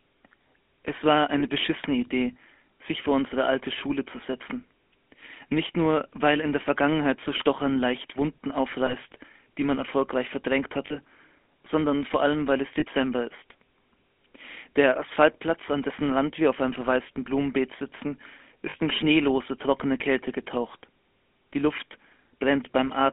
Es war eine beschissene Idee, sich vor unsere alte Schule zu setzen. Nicht nur, weil in der Vergangenheit zu stochern leicht Wunden aufreißt, die man erfolgreich verdrängt hatte, sondern vor allem, weil es Dezember ist. Der Asphaltplatz, an dessen Rand wir auf einem verwaisten Blumenbeet sitzen, ist in schneelose, trockene Kälte getaucht. Die Luft brennt beim